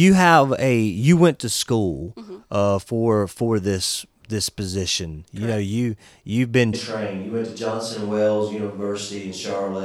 you have a you went to school mm-hmm. uh, for for this disposition. Correct. You know, you you've been trained. You went to Johnson Wales University in Charlotte.